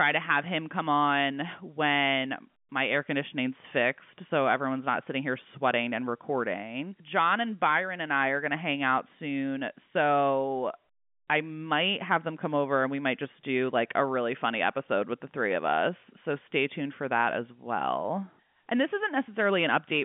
try to have him come on when my air conditioning's fixed, so everyone's not sitting here sweating and recording. John and Byron and I are going to hang out soon. So I might have them come over and we might just do like a really funny episode with the three of us. So stay tuned for that as well. And this isn't necessarily an update